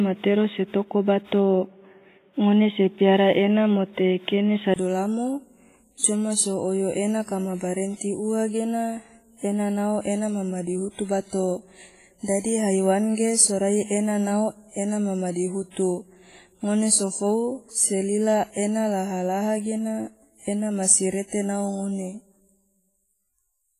matero se toko bato, ngone se piara ena mote kene sado lamo, coma so oyo ena kama barenti ua gena ena nao ena ma madihutu bato, dadi haiwan ge sorai ena nao ena ma madihutu, ngone sofou se lila ena laha laha gena ena masirete nao ngone.